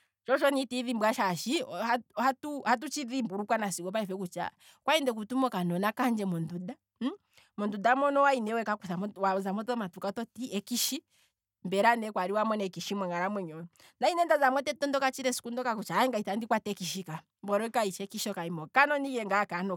tsho tsho ne itandi dhimbwa shaashi, ohatu ohatu tshi dhimbulukwa nasigo opayife kutya, okwali ndeku tuma okanona kandje mondunda, moka okwali ne wazamo tomatuka toti ekishi, mbela ne kwali wa mona ekishi monkalamwenyo hohe, ondali ne ndazamo te tondoka esiku ndoka kutya aye ngaye ite kwata ekishi, nani okaima okanona ike kaantu